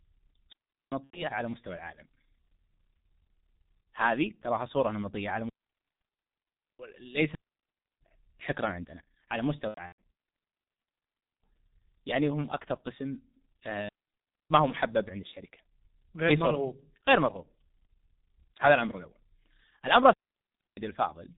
نمطيه على مستوى العالم هذه تراها صوره نمطيه على ليست حكرا عندنا على مستوى العالم يعني هم اكثر قسم آه، ما هو محبب عند الشركه غير مرغوب غير مرغوب هذا الامر الاول الامر سيدي الفاضل